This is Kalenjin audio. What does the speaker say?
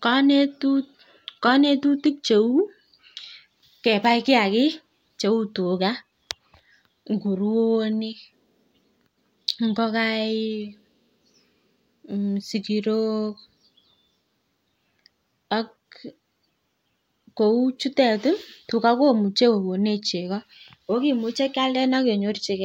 Konetutik cheu kebai kiagik cheu, tuga, nguroni ,ngokaik sigirok ak kou chutet, tuga komuchei kokonech cheko ako kimuche kialde ak kenyorchigei